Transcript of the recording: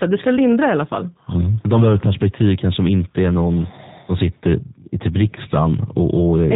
sätt, det skulle lindra i alla fall. Mm. De behöver ett perspektiv kanske som inte är någon som sitter i typ riksdagen och, och